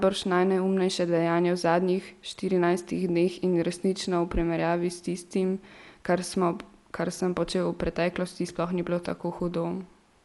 najbrž najneumnejše dejanje v zadnjih štirinajstih dneh in resnično v primerjavi s tistim, kar sem počel v preteklosti, sploh ni bilo tako hudo.